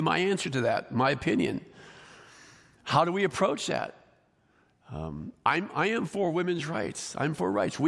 my answer to that, my opinion. How do we approach that? Um, I'm, I am for women's rights. I'm for rights. We